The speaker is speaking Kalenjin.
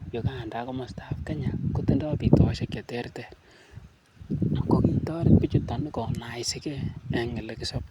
Uganda ak komosi bo Kenya kotindo bitoshek che terter, ko kitoret bichuto konaisige en olekisobto